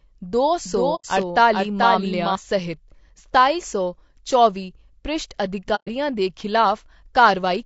ਦੋ ਸੌ ਅੜਤਾਲੀ ਮਾਮਲਿਆਂ ਸਹਿਤ ਸਤਾਈ ਸੌ ਚੌਵੀ ਭ੍ਰਿਸ਼ਟ ਅਧਿਕਾਰੀਆਂ ਦੇ ਖਿਲਾਫ ਕਾਰਵਾਈ